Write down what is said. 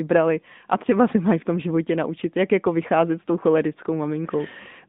vybrali a třeba se mají v tom životě naučit, jak jako vycházet s tou cholerickou maminkou.